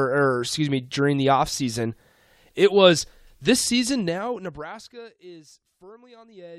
or excuse me during the off season, it was this season now Nebraska is firmly on the edge